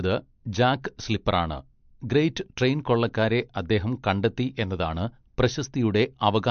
Jack സ്ലിപ്പറാണ്, great train കൊള്ളക്കാരെ അദ്ദേഹം കണ്ടെത്തി എന്നതാണ് പ്രശസ്തിയുടെ